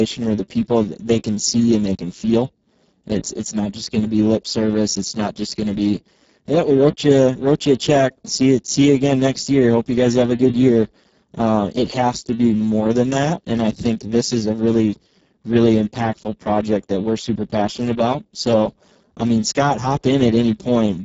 or the people they can see and they can feel. It's it's not just going to be lip service. It's not just going to be, yeah, we wrote you wrote you a check. See it. See you again next year. Hope you guys have a good year. Um, it has to be more than that, and I think this is a really really impactful project that we're super passionate about. So I mean, Scott, hop in at any point,